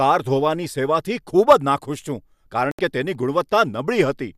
Car ધોવાની સેવાથી ખૂબ જ નાખુશ છું કારણ કે તેની ગુણવત્તા નબળી હતી.